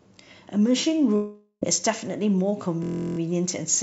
a machine is definitely more convenient and